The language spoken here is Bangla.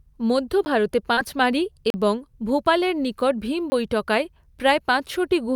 মধ্য ভারতে পাঁচমারি এবং ভূপালের নিকট ভীম বৈটকায় প্রায় পাঁচশোটি